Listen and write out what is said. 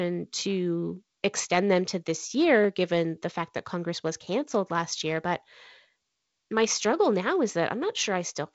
to extend them to this year, given the fact that Congress was canceled last year. But my struggle now is that I'm not sure I still